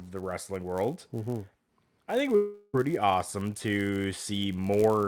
of the wrestling world, mm-hmm. I think it pretty awesome to see more